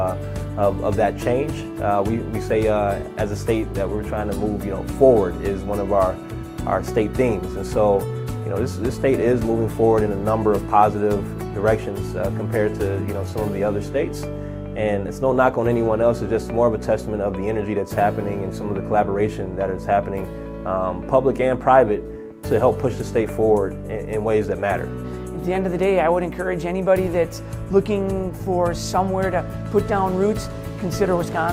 of, of that change. Uh, we, we say uh, as a state that we're trying to move, you know, forward is one of our, our state themes. And so, you know, this, this state is moving forward in a number of positive directions uh, compared to, you know, some of the other states. And it's no knock on anyone else, it's just more of a testament of the energy that's happening and some of the collaboration that is happening, um, public and private, to help push the state forward in, in ways that matter the end of the day, I would encourage anybody that's looking for somewhere to put down roots, consider Wisconsin.